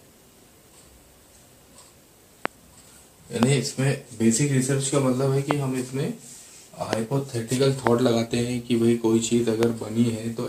यानी इसमें basic research का मतलब है कि हम इसमें हाइपोथेटिकल थॉट लगाते हैं कि भाई कोई चीज़ अगर बनी है तो